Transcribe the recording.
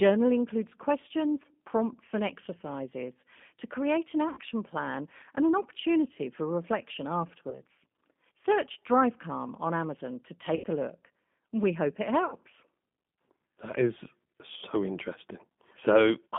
journal includes questions, prompts, and exercises to create an action plan and an opportunity for reflection afterwards. Search Drive Calm on Amazon to take a look. We hope it helps. That is so interesting. So,